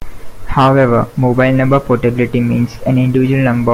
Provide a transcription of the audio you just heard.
However mobile number portability means an individual number